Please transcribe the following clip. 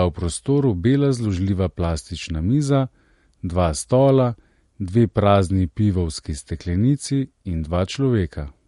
v prostoru bela zložljiva plastična miza, dva stola, dve prazni pivovski steklenici in dva človeka.